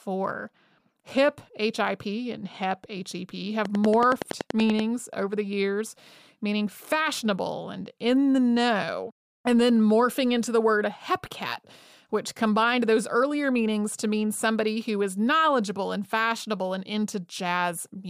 Hip, H I P, and hep, H E P, have morphed meanings over the years, meaning fashionable and in the know, and then morphing into the word hepcat, which combined those earlier meanings to mean somebody who is knowledgeable and fashionable and into jazz